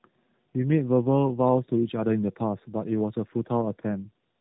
we made verbal vows to each other in the past but it was a futile attempt